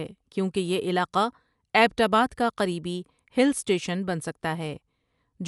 کیونکہ یہ علاقہ ایبٹ آباد کا قریبی ہل سٹیشن بن سکتا ہے